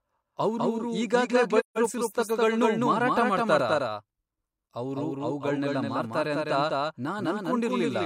ಅವ್ರು ಈಗಾಗ್ಲೇ ಬಳ್ಸಿರೋ ಪುಸ್ತಕಗಳ್ನೂ ಮಾರಾಟ ಮಾಡ್ತಾರಾ? ಅವ್ರು ಅವ್ಗಳ್ನೆಲ್ಲ ಮಾರ್ತಾರೆ ಅಂತ ನಾನ್ ಅನ್ಕೊಂಡಿರ್ಲಿಲ್ಲ.